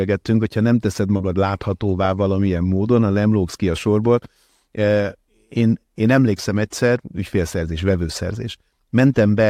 beszélgettünk, hogyha nem teszed magad láthatóvá valamilyen módon, ha nem lógsz ki a sorból. Én, én emlékszem egyszer, ügyfélszerzés, vevőszerzés, mentem be